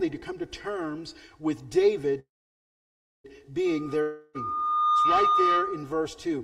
to come to terms with David being their king? It's right there in verse 2.